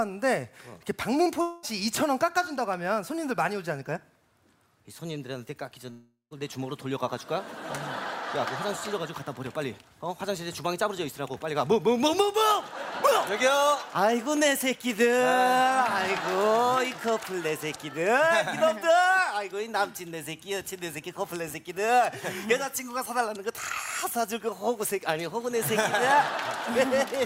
생각해봤는데 어. 이렇게 방문 포장 시 2천 원 깎아준다고 하면 손님들 많이 오지 않을까요? 이 손님들한테 깎기 전에 내 주먹으로 돌려가가줄까? 어. 야, 그 화장실 찔러가지고 갖다 버려 빨리. 어, 화장실에 주방이 짜부러져 있으라고 빨리 가. 뭐, 뭐, 뭐, 뭐, 뭐, 뭐. 저기요. 아이고 내 새끼들. 네. 아이고 이 커플 내 새끼들. 이놈들. 아이고 이 남친 내 새끼, 여친 내 새끼, 커플 내 새끼들. 여자친구가 사달라는 거 다 사줄 그 호구 새끼 아니 호구 내 새끼들.